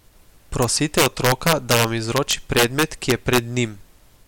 Prosite otroka, da vam izroči predmet, ki je pred njim.